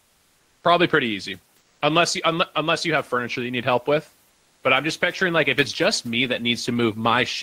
probably pretty easy. Unless you un- unless you have furniture that you need help with. But I'm just picturing like if it's just me that needs to move my shit